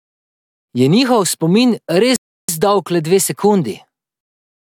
Je njihov spomin res dolg le dve sekundi?